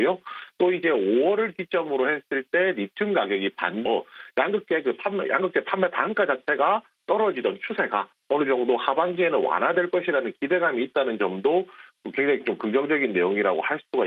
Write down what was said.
또 이제 5월을 기점으로 했을 때 리튬 가격이 반등을 하면서 양극재 그 판매 양극재 판매 단가 자체가 떨어지던 추세가 어느 정도 하반기에는 완화될 것이라는 기대감이 있다는 점도 굉장히 좀 긍정적인 내용이라고 할 수가